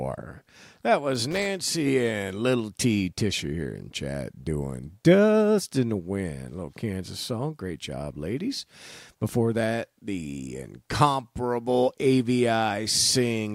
for? That was Nancy and Little T Tisher here in chat doing Dust in the Wind, little Kansas song. Great job, ladies. Before that, the incomparable AVI sings